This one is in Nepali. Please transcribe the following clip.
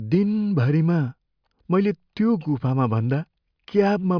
दिनभरिमा मैले त्यो गुफामा भन्दा क्याबमा